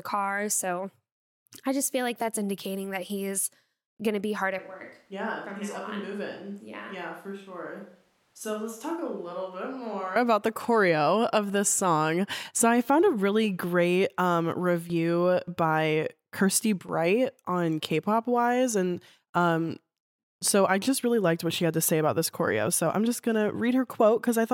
car. So I just feel like that's indicating that he's going to be hard at work. Yeah, from he's up on. and moving. Yeah, yeah, for sure. So let's talk a little bit more about the choreo of this song. So I found a really great um, review by Kirsty Bright on K-pop Wise, and um, so I just really liked what she had to say about this choreo. So I'm just gonna read her quote because I thought